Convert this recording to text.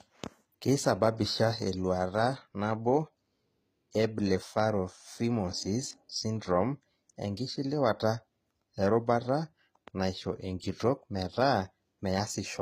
keisababisha eluata nabo e Blepharophimosis syndrome enkishiliwata e rubata naisho enkitok metaa measisho.